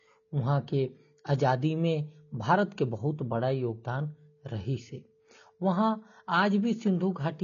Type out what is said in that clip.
पाकिस्तान के स्थापना मुहम्मद अली जिन्ना के अगुवई म करे गे रिहीस। ऊंहा के